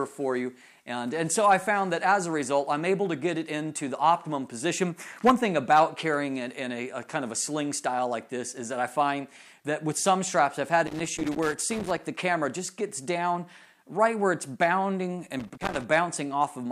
for you. And, and so I found that as a result, I'm able to get it into the optimum position. One thing about carrying it in a, a kind of a sling style like this is that I find that with some straps, I've had an issue to where it seems like the camera just gets down right where it's bounding and kind of bouncing off of